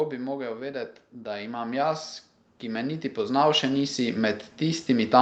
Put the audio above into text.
bi mogel vedet, da imam jaz, ki me niti poznal še nisi, med tistimi tam